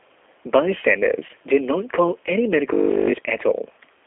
bystanders did not call any medical service at all